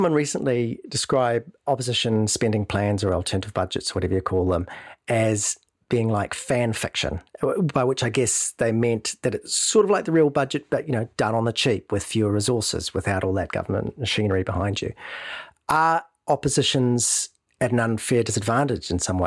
recently describe opposition spending plans or alternative budgets, whatever you call them, as being like fan fiction, by which I guess they meant that it's sort of like the real budget, but you know, done on the cheap with fewer resources, without all that government machinery behind you. Are oppositions at an unfair disadvantage in some